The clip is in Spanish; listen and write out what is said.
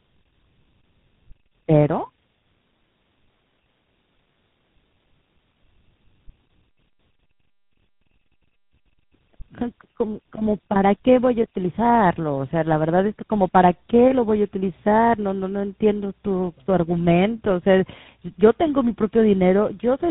Pero ja, Como, como para qué voy a utilizarlo, o sea, la verdad es que como para qué lo voy a utilizar, no, no, no entiendo tu, tu argumento, o sea, yo yo tengo mi propio dinero, yo soy